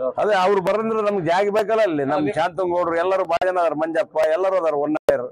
ಅದೇ ಅವ್ರು ಬರಂದ್ರೆ ನಮ್ಗೆ ಜಾಗ ಬೇಕಲ್ಲ ಅಲ್ಲಿ ನಮ್ ಶಾಂತಂಗೌಡ್ರು ಎಲ್ಲರೂ ಬಹಳ ಜನ ಅದಾರ ಮಂಜಪ್ಪ ಎಲ್ಲರೂ ಅದಾರ ಒಣ್ಣಾಲೆಯರು